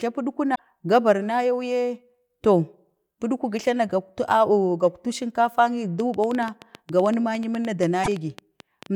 put kuna, ga bari na yau yee to, putku, gu jlana, guktu aw, gaktu sinkafau əngiyi duu ɓau na ga wani mayiminna da nayigi,